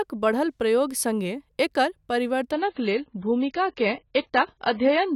बढल प्रयोग सङ्गे एकर परिवर्तनक लेल भूमिकाकेँ एकटा अध्ययन